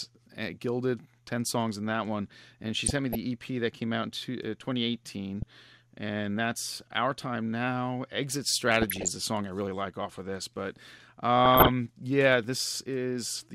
eh, Gilded 10 songs in that one. And she sent me the EP that came out in 2018. Uh, and that's Our Time Now. Exit Strategy is a song I really like off of this. But um, yeah, this is